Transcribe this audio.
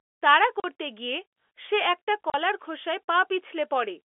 তাড়া করতে গিয়ে সে একটা কলার খোসায় পা পিছলে পড়ে।